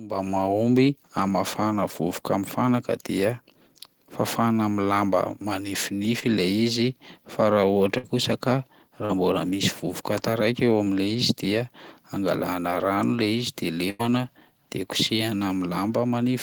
Fomba mahomby hamafana vovoka amin'ny fanaka dia fafana amin'ny lamba manifinify ilay izy fa raha ohatra kosa ka raha mbola misy vovona taraiky eo amin'le izy dia angalana rano lay izy de lemana de kosehana amin'ny lamba manifinify